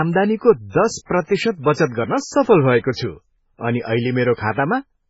आम्दानीको दस प्रतिशत बचत गर्न सफल भएको छु अनि अहिले मेरो खातामा